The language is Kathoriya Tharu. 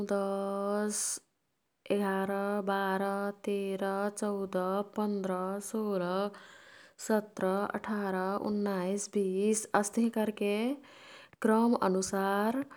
दश, गेरा, बारा, तेरा, चौदा, पन्द्रा, सोह्रा, सत्रा, अठरा, उन्नईस, बिस अस्तिही कर्के क्रम अनुसार